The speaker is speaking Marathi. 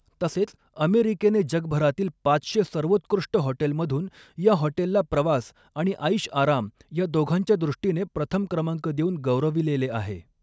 तसेच अमेरीकेने जगभरातील पाचशे सर्वोत्कृष्ट हॉटेलमधून या हॉटेलला प्रवास आणि ऐषआराम या दोघांच्या दृष्टीने प्रथम क्रमांक देऊन गौरविलेले आहे.